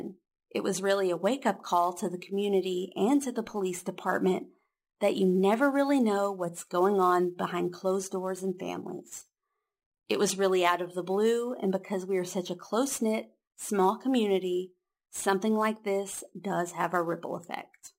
It was really a wake up call to the community and to the police department that you never really know what's going on behind closed doors and families. It was really out of the blue, and because we are such a close knit, small community, something like this does have a ripple effect.